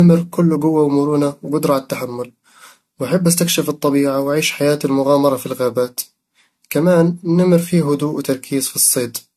النمر كله قوة ومرونة وقدرة على التحمل، وأحب أستكشف الطبيعة وأعيش حياة المغامرة في الغابات كمان، النمر فيه هدوء وتركيز في الصيد،